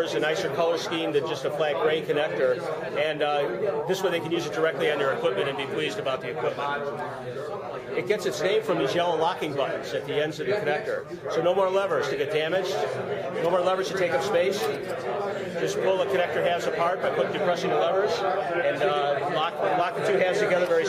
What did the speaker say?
a nicer color scheme than just a flat gray connector and uh, this way they can use it directly on their equipment and be pleased about the equipment. It gets its name from these yellow locking buttons at the ends of the connector. So no more levers to get damaged, no more levers to take up space. Just pull the connector halves apart by putting, depressing the levers and uh, lock, lock the two halves together very